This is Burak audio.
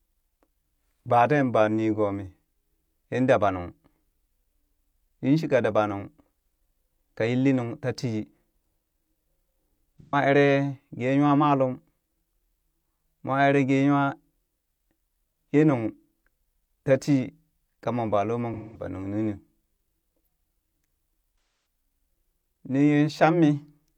bateen baa nigoo mii tin dabanung yinshika dabanung ka yilli nuŋ tatii, moo ere gee nywamalum mwa eree gee nywa yeenuk tatii kamon baloomon dabanung nunu, nii sham mii